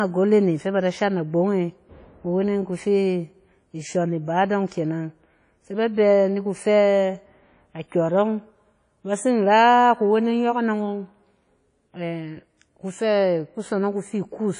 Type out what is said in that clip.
agol e ne fɛ bada shan agbong e kuweneng kufi ishan itaat e ↄng kenang. Se ba bɛ ni kufɛ a kyↄrↄng, bat sin ra kuweneng yↄk anↄng ↄng ɛ-kufɛ-kusonong kufi ikuus